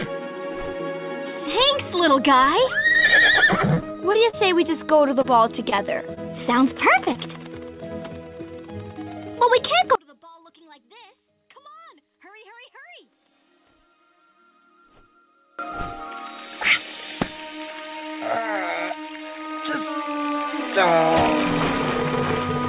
Thanks, little guy! What do you say we just go to the ball together? Sounds perfect! Well, we can't go to the ball looking like this! Come on! Hurry, hurry, hurry!